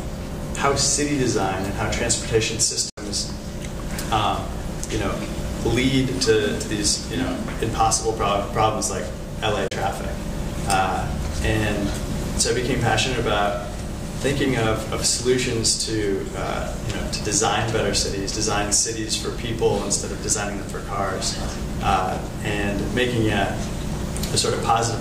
how city design and how transportation systems um, you know lead to, to these you know impossible problems like LA traffic. Uh, and so I became passionate about thinking of, of solutions to uh, you know to design better cities, design cities for people instead of designing them for cars, uh, and making a, a sort of positive